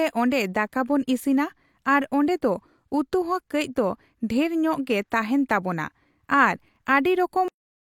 ᱚᱸᱰᱮ ᱫᱟᱠᱟ ᱵᱚᱱ ᱤᱥᱤᱱᱟ ᱟᱨ ᱚᱸᱰᱮ ᱫᱚ ᱩᱛᱩ ᱦᱚᱸ ᱠᱟᱺᱪ ᱫᱚ ᱰᱷᱮᱨ ᱧᱚᱜ ᱜᱮ ᱛᱟᱦᱮᱱ ᱛᱟᱵᱚᱱᱟ ᱟᱨ ᱟᱹᱰᱤ ᱨᱚᱠᱚᱢ